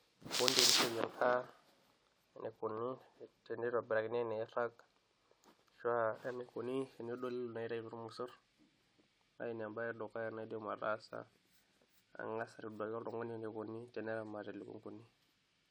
woontokitin enikoni tenitobirakini eniiraag ashua enaikoni tenedoli inaitaituo irmosorr naa ina embaye e dukuya naidim ataasa ang'as aitoduaki oltung'ani enikoni teneramati ilukunguni.